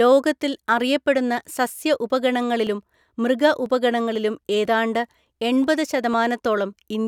ലോകത്തിൽ അറിയപ്പെടുന്ന സസ്യ ഉപഗണങ്ങളിലും മൃഗഉപഗണങ്ങളിലും ഏതാണ്ട് എണ്‍പത് ശതമാനത്തോളം